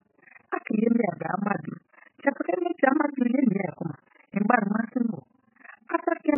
a ke ye miebra ama bio, jasaki ama bio ye mie kuma i bari mu a sin bo a saki